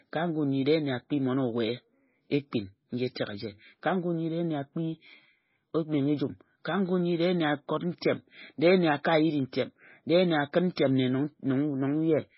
Ka ngun nnyi dee nne a kpii mmon owe ekpin nji etek eje ka ngun nnyi dee nne a kpii omenghe ejum. Ka ngun nnyi dee nne a kok ntem. Dee nne a ka yiri ntem Dee nne a kǝn ntem nne nong nong ye.